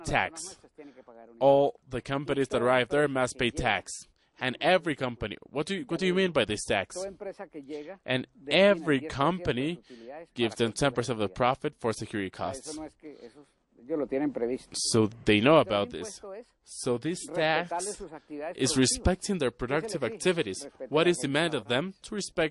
tax. All the companies that arrive there must pay tax and every company. What do you, what do you mean by this tax? And every company gives them 10% of the profit for security costs. So they know about this. So this tax is respecting their productive activities. What is demanded of them? To respect